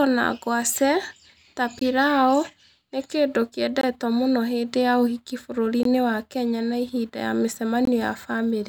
na ngwacĩ, ta pilau, nĩ kĩndũ kĩendetwo mũno hĩndĩ ya ũhiki bũrũri-inĩ wa Kenya na hĩndĩ ya mĩcemanio ya bamĩrĩ.